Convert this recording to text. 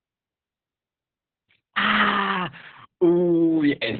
¡Ah! Uy, ese